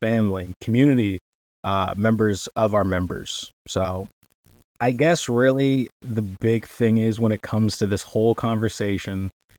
family community uh, members of our members so I guess really the big thing is when it comes to this whole conversation,